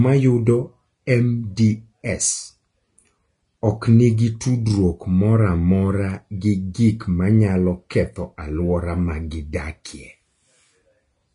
yudo MDS ok nigi tudruok moro amora gi gik manyalo ketho alwora ma gidakie.